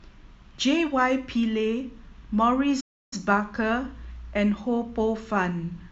J Y Pillay Maurice Baker and Ho Poh Fun